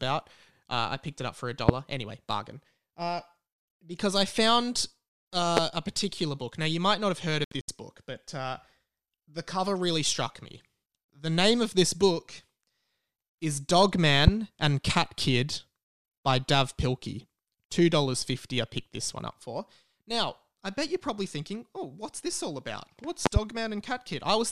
about. Uh, I picked it up for a dollar. Anyway, bargain. Uh, because I found uh, a particular book. Now, you might not have heard of this book, but uh, the cover really struck me the name of this book is Dogman and Cat Kid by Dav Pilkey. $2.50 I picked this one up for. Now, I bet you're probably thinking, oh, what's this all about? What's Dogman and Cat Kid? I was